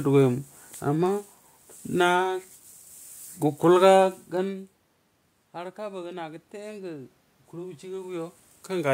duguay mu amma na gukul ga gan haraka nba na gatɛ ngwa kurugu cagagu yo kanga